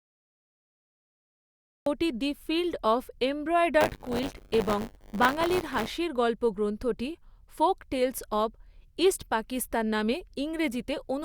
কাব্যটি the field of embroidered quilt এবং বাঙালীর হাসির গল্প গ্রন্থটি folk tales of east Pakistan নামে ইংরেজিতে